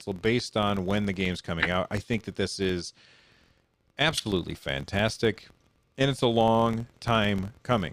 based on when the game's coming out. I think that this is absolutely fantastic, and it's a long time coming.